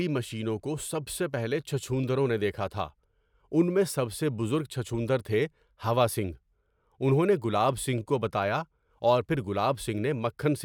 مشینوں کو سب سے پہلے چھچھوندروں نے دیکھا تھا۔ ان میں سب سے بزرگ چھچھوندر تھے ہوا سنگھ۔ انہوں نے گلاب سنگھ کو بتایا اور پھر گلاب سنگھ نے مکھن